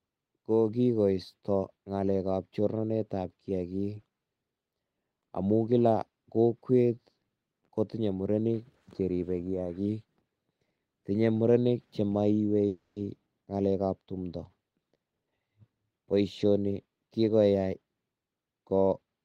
ko kikoisto chorset am kiakik, amuu kila kokwet kotinye murenik Cheribe kiakik, tinye murenik jemoiywei ngalekab tumdo, boisioni kikoyai